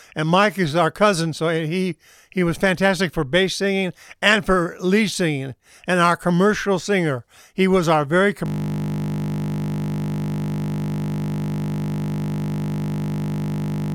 and Mike is our cousin, so he he was fantastic for bass singing and for lead singing and our commercial singer. He was our very